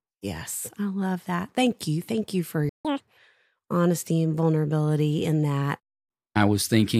Yes, I love that. Thank you. Thank you for your honesty and vulnerability in that. I was thinking